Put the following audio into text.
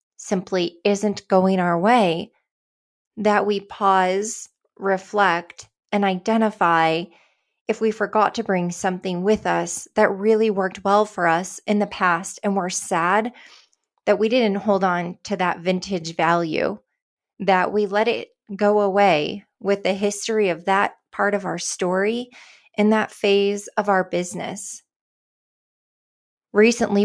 simply isn't going our way, that we pause, reflect, and identify if we forgot to bring something with us that really worked well for us in the past and we're sad that we didn't hold on to that vintage value, that we let it go away with the history of that part of our story in that phase of our business. Recently,